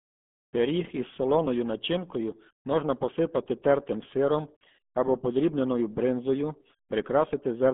Пиріг із солоною начинкою можна посипати тертим сиром або подрібненою бринзою, прикрасити